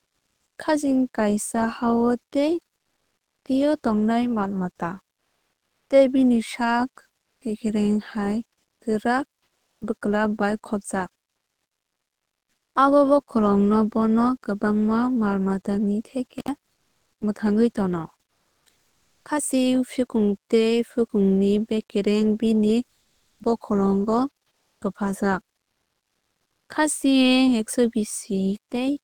Kasing kaisa ha o tei tui o tongnai mal mata tei bini sak kekereng hai kwrak bwklap bai khobjag. Abo bokholong no bono kwbangma mal mata ni theke mwthangui tono. Kasing fikung tei fikung ni bekereng bini bokholong o kwfajak. Kasing ekso bisi tei